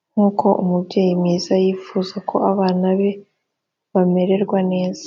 nk uko umubyeyi mwiza yifuza ko abana be bamererwa neza